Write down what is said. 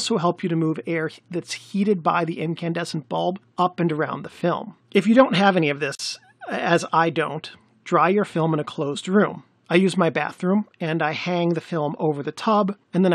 also help you to move air that's heated by the incandescent bulb up and around the film. If you don't have any of this, as I don't, dry your film in a closed room. I use my bathroom and I hang the film over the tub and then